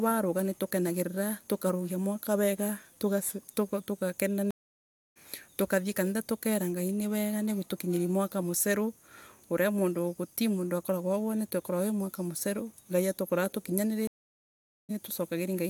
wa ruga nitukeragirira. tukarugia mwaka wega tuhakenerera. tukathie kanitha tukera Ngai ni wega nigutukinyira mwaka mucena una mundu gutimundu akoragwa agwonete ukoragwa wi mwaka muceru. Ngai akoragwa atukinyanintie nitucokagiria Ngai